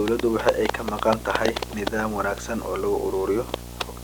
Dawladdu waxa ay ka maqan tahay nidaam wanaagsan oo loo ururiyo xogta